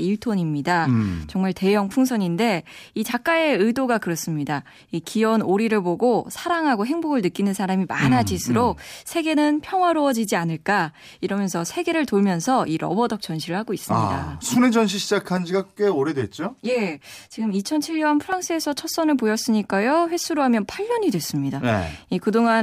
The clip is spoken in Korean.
1톤입니다. 음. 정말 대형 풍선인데 이 작가의 의도가 그렇습니다. 이 귀여운 오리를 보고 사랑하고 행복을 느끼는 사람이 많아질수록 음, 음, 세계는 평화로워지지 않을까 이러면서 세계를 돌면서 이 러버덕 전시를 하고 있습니다. 아, 순회 전시 시작한 지가 꽤 오래됐죠? 예, 지금 2007년 프랑스에서 첫 선을 보였으니까요. 횟수로 하면 8년이 됐습니다. 네. 이 그동안